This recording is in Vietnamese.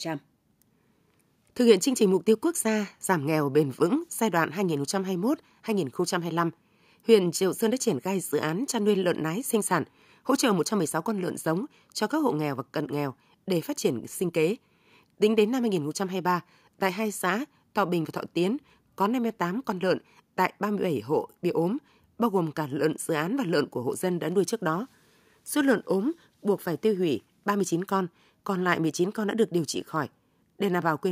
Thực hiện chương trình mục tiêu quốc gia giảm nghèo bền vững giai đoạn 2021-2025, huyện Triệu Sơn đã triển khai dự án chăn nuôi lợn nái sinh sản, hỗ trợ 116 con lợn giống cho các hộ nghèo và cận nghèo để phát triển sinh kế. Tính đến năm 2023, tại hai xã Tò Bình và Thọ Tiến có 58 con lợn tại 37 hộ bị ốm, bao gồm cả lợn dự án và lợn của hộ dân đã nuôi trước đó. Số lợn ốm buộc phải tiêu hủy 39 con, còn lại 19 con đã được điều trị khỏi. Để đảm bảo quyền